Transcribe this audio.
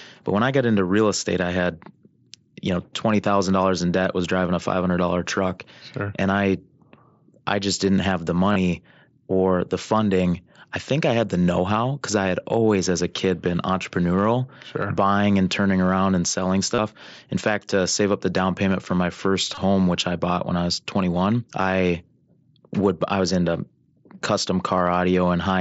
But when I got into real estate, I had you know, $20,000 in debt, was driving a $500 truck, sure. and I I just didn't have the money or the funding. I think I had the know-how because I had always, as a kid, been entrepreneurial, sure. buying and turning around and selling stuff. In fact, to save up the down payment for my first home, which I bought when I was 21, I would I was into custom car audio and high